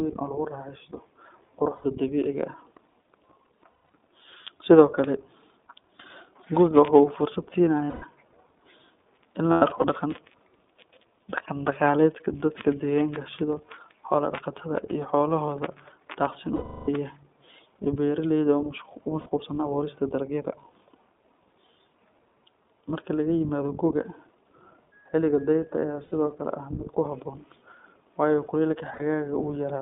weyn oo lagu raaxeysto quruxda dabiiciga ah. Sidoo kale, gu’ga waxa uu fursad siinayaa in la arko dhaqan-dhaqaaleedka dadka deegaanka sida xoolo-dhaqatada oo xoolahooda daaqsin kaxeeya, iyo beeralayda oo ku mashquulsan abuurista dalagyada. Marka laga yimaado gu’ga, xilliga dayrta ayaa sidoo kale ah mid ku habboon, waayo kulaylka xagaaga wuu